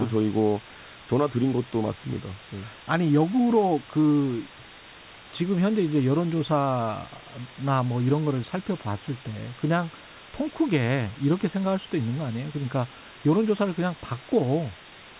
것도 저희고 전화 드린 것도 맞습니다. 예. 아니 역으로 그 지금 현재 이제 여론조사나 뭐 이런 거를 살펴봤을 때 그냥 통크게 이렇게 생각할 수도 있는 거 아니에요? 그러니까 여론조사를 그냥 받고